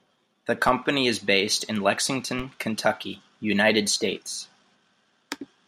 The company is based in Lexington, Kentucky, United States.